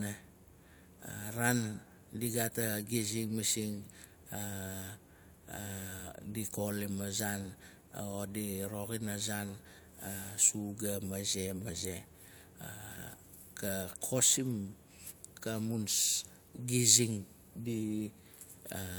Araan di gaat a gizing. masing di kolim a zaan. o di roxin a zaan, a suga maze. maze, ka kosim ka mun gizing di